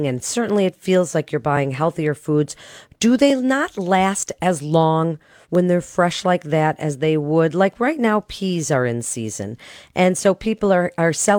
And certainly it feels like you're buying healthier foods. Do they not last as long when they're fresh like that as they would? Like right now, peas are in season. And so people are, are selling